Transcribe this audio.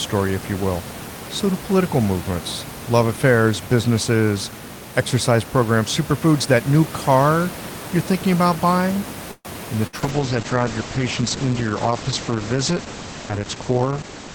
story, if you will. So do political movements, love affairs, businesses, exercise programs, superfoods, that new car you're thinking about buying, and the troubles that drive your patients into your office for a visit. At its core,